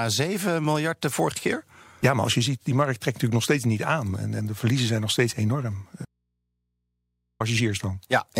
7 miljard de vorige keer. Ja, maar als je ziet, die markt trekt natuurlijk nog steeds niet aan. En, en de verliezen zijn nog steeds enorm. passagiers dan. Ja,